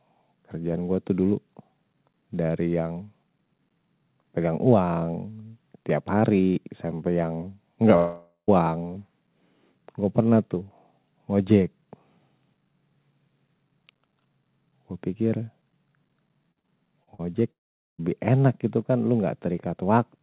kerjaan gua tuh dulu dari yang pegang uang tiap hari, sampai yang gak uang gua pernah tuh, ngojek gua pikir ngojek lebih enak itu kan lo gak terikat waktu